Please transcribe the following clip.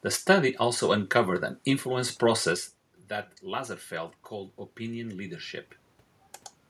The study also uncovered an influence process that Lazarsfeld called opinion leadership.